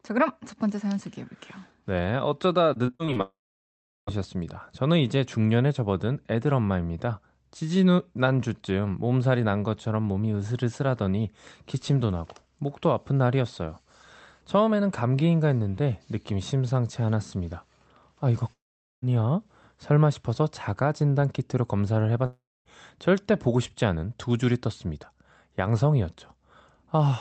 자 그럼 첫 번째 사연 소개해 볼게요. 네, 어쩌다 늦둥이맘 보내주셨습니다. 저는 이제 중년에 접어든 애들 엄마입니다. 지지난 주쯤 몸살이 난 것처럼 몸이 으슬으슬하더니 기침도 나고 목도 아픈 날이었어요. 처음에는 감기인가 했는데 느낌이 심상치 않았습니다. 아, 이거 아니야? 설마 싶어서 자가 진단 키트로 검사를 해봤더니 절대 보고 싶지 않은 두 줄이 떴습니다. 양성이었죠. 아,